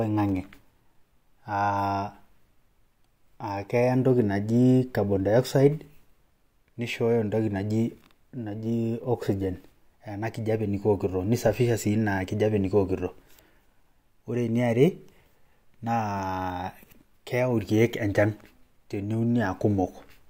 oloing'ange, keya entoki naji carbon dioxide, nishooyo entoki naji oxygen, ena kijape nikiokito, nisafisha sii ina kijape nikiokito. Ore eniare, naa keyau irkeek enchan teneuni aa kumok.